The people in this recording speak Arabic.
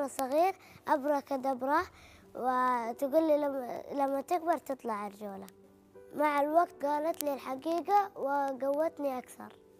صغير أبرة كدبرة وتقول لي لما, لما تكبر تطلع الرجولة مع الوقت قالت لي الحقيقة وقوتني أكثر